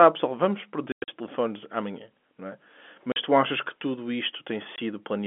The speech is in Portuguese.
Ah, pessoal, vamos produzir estes telefones amanhã, não é? Mas tu achas que tudo isto tem sido planeado